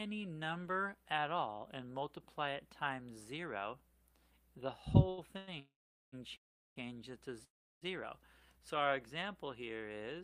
any number at all and multiply it times zero, the whole thing changes to zero. So our example here is,